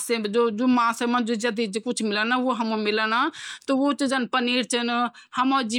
भोत पोषक तत्व व्हंदन